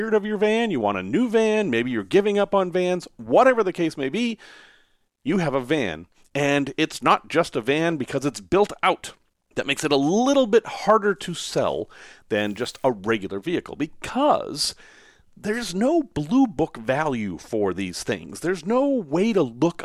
of your van, you want a new van, maybe you're giving up on vans, whatever the case may be, you have a van and it's not just a van because it's built out. That makes it a little bit harder to sell than just a regular vehicle because there's no blue book value for these things. There's no way to look